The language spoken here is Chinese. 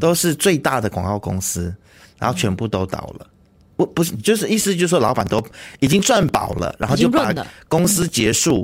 都是最大的广告公司，然后全部都倒了。不不是，就是意思就是说，老板都已经赚饱了，然后就把公司结束，